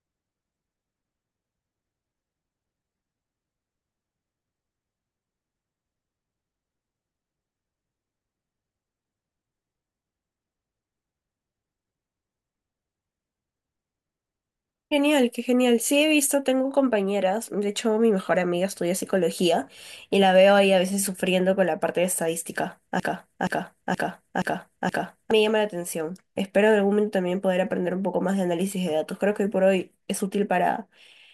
Genial, qué genial. Sí, he visto, tengo compañeras, de hecho mi mejor amiga estudia psicología y la veo ahí a veces sufriendo con la parte de estadística. A me llama la atención. Espero en algún momento también poder aprender un poco más de análisis de datos. Creo que hoy por hoy es útil para